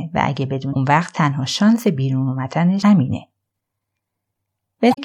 و اگه بدونه اون وقت تنها شانس بیرون اومدنش همینه. بتلیک